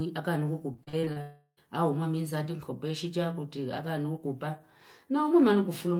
haka nukupela. Au umamiza atikope shijakuti, haka nukupa. Na umama nukufu